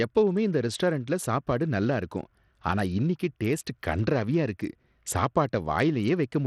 எப்பவுமே இந்த ரெஸ்டாரண்ட்ல சாப்பாடு நல்லா இருக்கும், ஆனா இன்னிக்கு டேஸ்ட் கண்றாவியா இருக்கு, சாப்பாட்ட வாயிலயே வைக்க